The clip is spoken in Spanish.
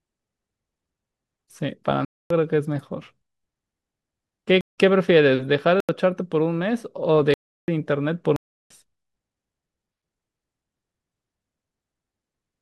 Sí, para creo que es mejor. ¿Qué, qué prefieres? ¿Dejar de ducharte por un mes o dejar el internet por mes?